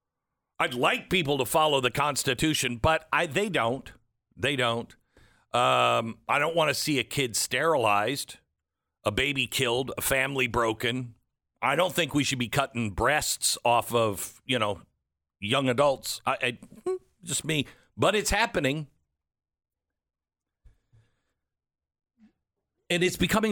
I'd like people to follow the Constitution, but I, they don't. They don't. Um, I don't want to see a kid sterilized, a baby killed, a family broken. I don't think we should be cutting breasts off of you know young adults. I, I just me, but it's happening. And it's becoming